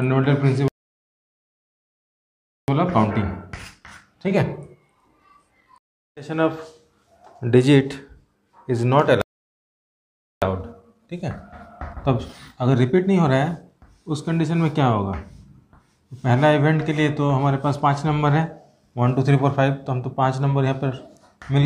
fundamental principle of counting ठीक है of digit is not allowed ठीक है तब अगर रिपीट नहीं हो रहा है उस कंडीशन में क्या होगा पहला इवेंट के लिए तो हमारे पास पाँच नंबर है one two three four five तो हम तो पाँच नंबर यहाँ पर मिल